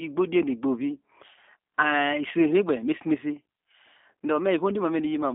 dier nu igbo vi anh isirehine kpe mesinese ndo womdioma mendo iyin mamu